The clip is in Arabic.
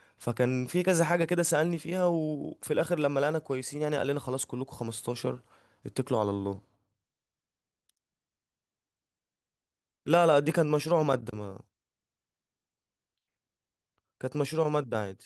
فكان في كذا حاجه كده سالني فيها وفي الاخر لما لقينا كويسين يعني قال لنا خلاص كلكم 15 اتكلوا على الله لا لا دي كانت مشروع ماده ما كانت مشروع ماده عادي